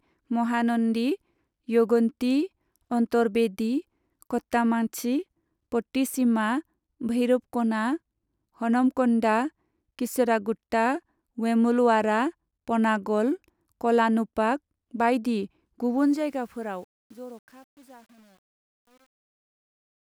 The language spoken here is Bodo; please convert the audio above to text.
महानन्दी, यगन्ती, अन्तरवेदी, कट्टामांची, पट्टिसीमा, भैरवक'ना, हनमक'न्डा, कीसरागुट्टा, वेमुलवाड़ा, पनागल, क'लानुपाक बायदि गुबुन जायगाफोराव जर'खा फुजा होनो धोरोम सिबियारिफोरा